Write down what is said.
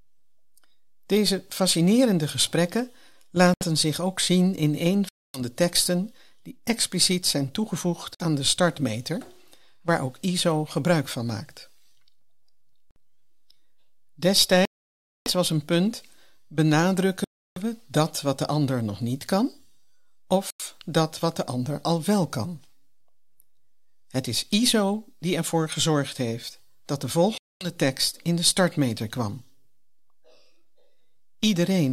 Deze fascinerende gesprekken laten zich ook zien in een van de teksten die expliciet zijn toegevoegd aan de startmeter, waar ook ISO gebruik van maakt. Destijds was een punt: benadrukken we dat wat de ander nog niet kan, of dat wat de ander al wel kan? Het is ISO die ervoor gezorgd heeft dat de volgende tekst in de startmeter kwam. Iedereen